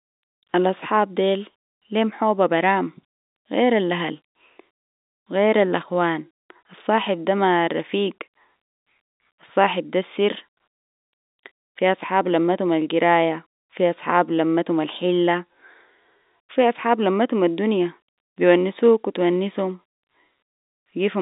الأصحاب ديل ليهم حوبتهم براهم غير الاهل غير الأخوان الصاحب ده ما الرفيق الصاحب ده السر في أصحاب لمتم القراية في أصحاب لمتم الحلة في أصحاب لمتم الدنيا بي ونسوك و تونسم وبقيفو